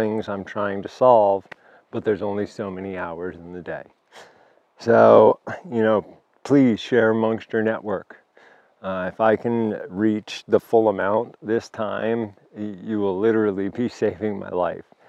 things I'm trying to solve, but there's only so many hours in the day. So, you know, please share amongst your network. Uh, if I can reach the full amount this time, you will literally be saving my life.